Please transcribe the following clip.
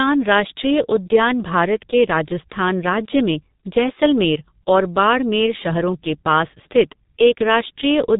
राष्ट्रीय उद्यान भारत के राजस्थान राज्य में जैसलमेर और बाड़मेर शहरों के पास स्थित एक राष्ट्रीय